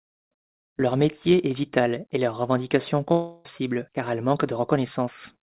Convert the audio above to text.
Leur métier est vital et leurs revendications compréhensibles car elles manquent de reconnaissance.